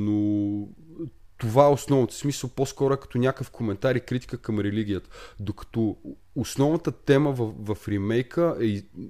но това е основното. Смисъл по-скоро като някакъв коментар и критика към религията. Докато основната тема в, в ремейка е